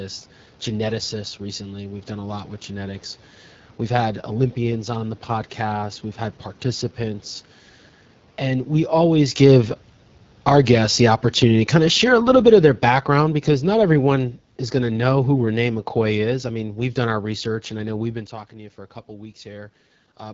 geneticists recently. We've done a lot with genetics. We've had Olympians on the podcast, we've had participants. And we always give our guests the opportunity to kind of share a little bit of their background because not everyone is going to know who Renee McCoy is. I mean, we've done our research, and I know we've been talking to you for a couple weeks here, uh,